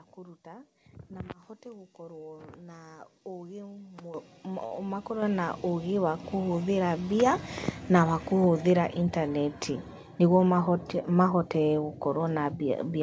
kũrũta na mahote gũkorwo na ũgĩ makorwo na ũgĩ wa kũhũthĩra mbia na wakũhũthíĩra intaneti nĩgũo mahote gũkorwo na